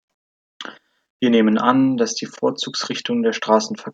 Wir nehmen an, dass die Vorzugsrichtung der Straßenverkehr